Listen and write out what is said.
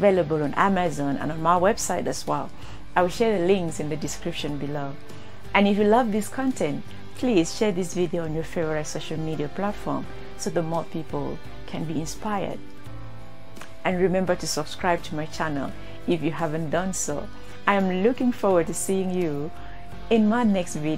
available on Amazon and on my website as well. I will share the links in the description below. And if you love this content, Please share this video on your favorite social media platform so the more people can be inspired. And remember to subscribe to my channel if you haven't done so. I am looking forward to seeing you in my next video